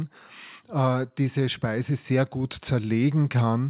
äh, diese Speise sehr gut zerlegen kann